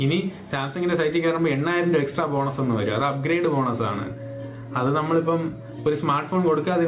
ഇനി സാംസങ്ങിന്റെ സൈറ്റിൽ കയറുമ്പോൾ എണ്ണായിരം രൂപ എക്സ്ട്രാ ബോണസ് എന്ന് വരും അത് അപ്ഗ്രേഡ് ബോണസ് ആണ് അത് നമ്മളിപ്പം ഒരു സ്മാർട്ട് ഫോൺ കൊടുക്കാതിരുന്നാൽ